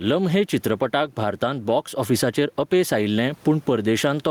लम्हे चित्रपटाक भारतांत बॉक्स ऑफिसाचेर अपेस आयिल्लें पूण परदेशांत तो